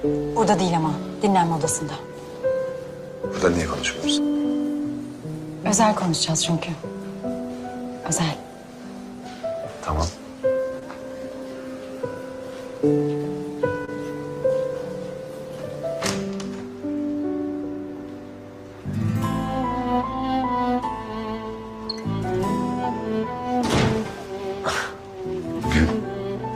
Burada değil ama, dinlenme odasında. Burada niye konuşmuyoruz? Özel konuşacağız çünkü. Özel. Tamam. Gül.